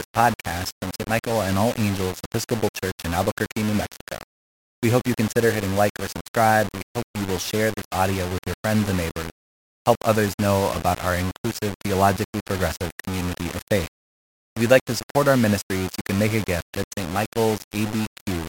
podcast from St. Michael and All Angels Episcopal Church in Albuquerque, New Mexico. We hope you consider hitting like or subscribe. We hope you will share this audio with your friends and neighbors. Help others know about our inclusive, theologically progressive community of faith. If you'd like to support our ministries, you can make a gift at stmichaelsabq.org.